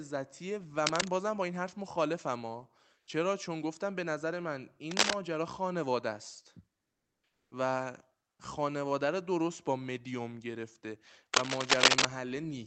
عزتیه و من بازم با این حرف مخالفم ها چرا چون گفتم به نظر من این ماجرا خانواده است و خانواده رو درست با مدیوم گرفته و ماجرای محله